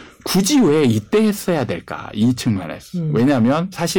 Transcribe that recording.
굳이 왜 이때 했어야 될까 이 측면에서 음. 왜냐하면 사실은